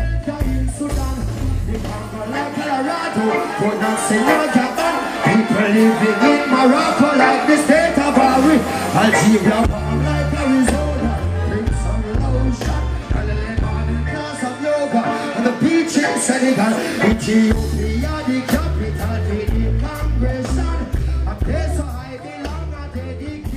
to But that's in Japan People living in Morocco like the state of Ari Algeria warm like Arizona Bring some lotion And the Lebanon class of yoga on the beach in Senegal Ethiopia the capital to the congression A place where I belong and where the